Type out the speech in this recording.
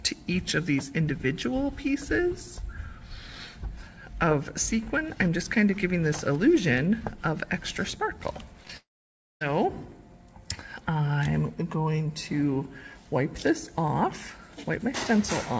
to each of these individual pieces of sequin. I'm just kind of giving this illusion of extra sparkle. So I'm going to wipe this off, wipe my stencil